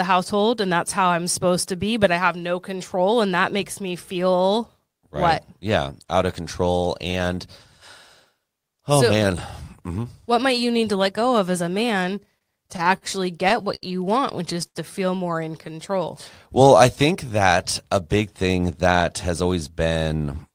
household and that's how I'm supposed to be, but I have no control and that makes me feel right. what? Yeah, out of control and oh so man. Mm-hmm. What might you need to let go of as a man to actually get what you want, which is to feel more in control? Well, I think that a big thing that has always been